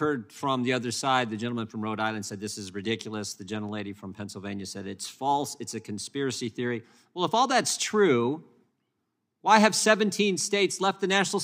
heard from the other side, the gentleman from Rhode Island said this is ridiculous. The gentlelady from Pennsylvania said it's false. It's a conspiracy theory. Well, if all that's true, why have 17 states left the National